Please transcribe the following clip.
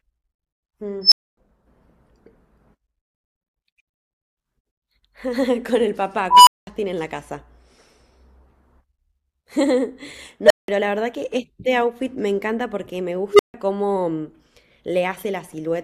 Mm. Con el papá, Justin en la casa. No, pero la verdad que este outfit me encanta porque me gusta cómo mm, le hace la silueta.